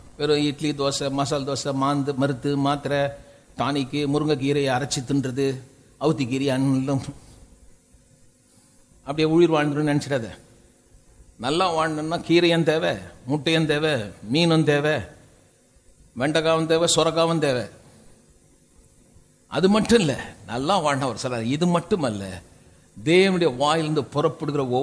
வெறும் இட்லி தோசை மசால் தோசை மாந்து மருத்து மாத்திரை டானிக்கு முருங்கைக்கீரையை அரைச்சி தின்றது அவுத்திக்கீரி அன்னும் அப்படியே உயிர் வாழ்ந்துடும் நினச்சிடாத நல்லா வாழணும்னா கீரையும் தேவை முட்டையும் தேவை மீனும் தேவை வெண்டைக்காவும் தேவை சுரக்காவும் தேவை அது மட்டும் இல்லை நல்லா ஒரு சொல்கிறார் இது மட்டும் அல்ல தேவனுடைய வாயிலிருந்து புறப்படுகிற